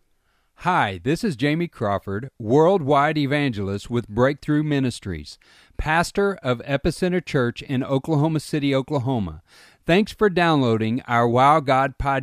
Hi, this is Jamie Crawford, worldwide evangelist with Breakthrough Ministries, pastor of Epicenter Church in Oklahoma City, Oklahoma. Thanks for downloading our Wow God